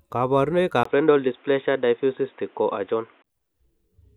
Kabarunoik ab Renal dysplasia diffuse cystic ko achon?